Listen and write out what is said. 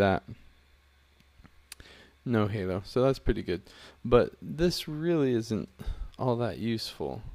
that. No halo. So that's pretty good. But this really isn't all that useful.